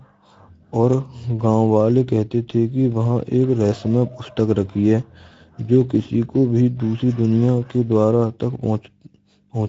aur gaon wale kahate the ki vahan ek rahsyama pustak rakhi hai jo kisi ko bhi dusri duniya ke dwara tak pahunch